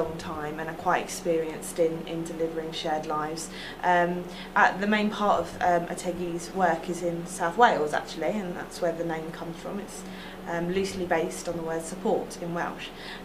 long time and are quite experienced in, in delivering shared lives. Um, at the main part of um, Ategi's work is in South Wales actually and that's where the name comes from. It's um, loosely based on the word support in Welsh.